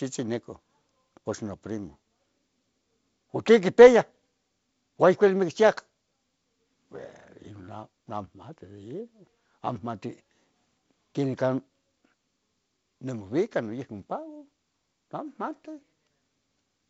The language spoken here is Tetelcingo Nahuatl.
ichichi necoh cox noprimo, otliquiteyah cuaycuili milichiac, we, nah, nah amo mate de yehua, amo mati quenin can nimovicah non yeh ompao, amo inmati.